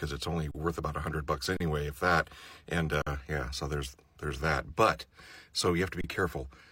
because it's only worth about a hundred bucks anyway, if that. And uh, yeah, so there's there's that. But so you have to be careful.